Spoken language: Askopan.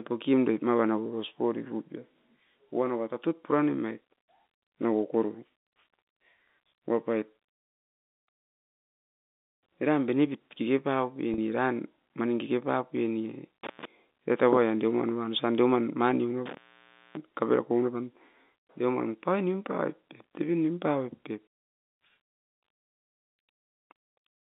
pokem roit. Mava tatut puro pevait mava ustoiran, oit nenuan pep uruan pokeoim roit ono va tatut pura nevait. No okoro uapait era benepit keke pauo pen eran deu manuan kape rako ounua pan, deuman paui nim pavoi pep, mine deuman kape raut ounua pan tepen nim paoi pep.